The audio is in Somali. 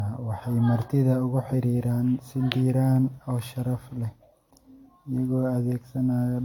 waxay martida ugu xiriiraan si diiran oo sharaf leh, iyagoo adeegsanaya